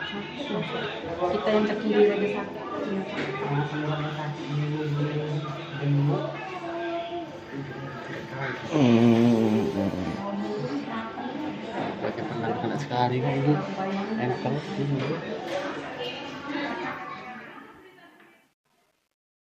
Pakai pengen kena sekali kan ibu. Empel